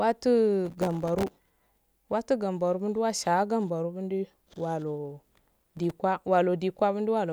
wattu gan baru watt gaubaru nundi wattu gambaru mundi walu dikwa walu dikwa muduwalu